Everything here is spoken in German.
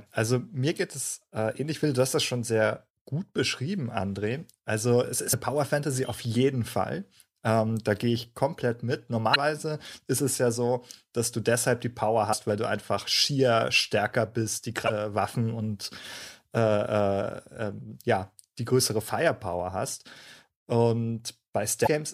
also mir geht es äh, ähnlich, wie du hast das schon sehr gut beschrieben, André. Also es ist eine Power Fantasy auf jeden Fall. Ähm, da gehe ich komplett mit. Normalerweise ist es ja so, dass du deshalb die Power hast, weil du einfach schier stärker bist, die äh, Waffen und äh, äh, ähm, ja, die größere Firepower hast. Und bei Stealth Games